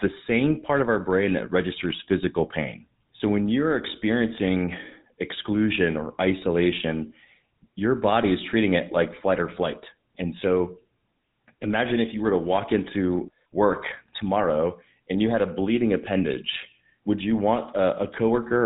the same part of our brain that registers physical pain. So when you're experiencing exclusion or isolation, your body is treating it like flight or flight. And so imagine if you were to walk into work tomorrow and you had a bleeding appendage, would you want a, a coworker